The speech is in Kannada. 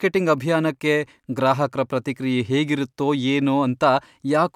ಮಾರ್ಕೆಟಿಂಗ್ ಅಭಿಯಾನಕ್ಕೆ ಗ್ರಾಹಕ್ರ ಪ್ರತಿಕ್ರಿಯೆ ಹೇಗಿರುತ್ತೋ ಏನೋ ಅಂತ ಯಾಕೋ